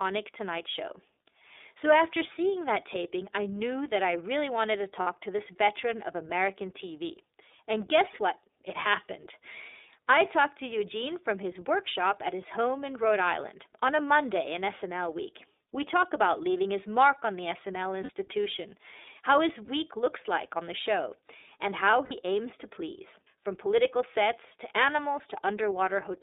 iconic Tonight Show. So after seeing that taping, I knew that I really wanted to talk to this veteran of American TV. And guess what? It happened. I talked to Eugene from his workshop at his home in Rhode Island on a Monday in SNL week. We talk about leaving his mark on the SNL institution, how his week looks like on the show, and how he aims to please, from political sets to animals to underwater hotel